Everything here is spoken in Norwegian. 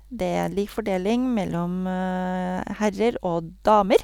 Det er lik fordeling mellom herrer og damer.